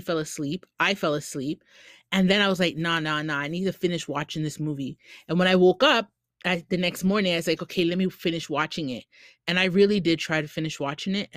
fell asleep. I fell asleep. And then I was like, nah, nah, nah, I need to finish watching this movie. And when I woke up I, the next morning, I was like, okay, let me finish watching it. And I really did try to finish watching it